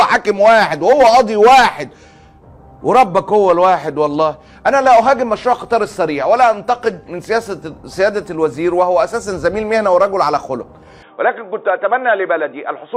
حاكم واحد وهو قاضي واحد وربك هو الواحد والله انا لا اهاجم مشروع قطار السريع ولا انتقد من سياسه سياده الوزير وهو اساسا زميل مهنه ورجل على خلق ولكن كنت اتمنى لبلدي الحصول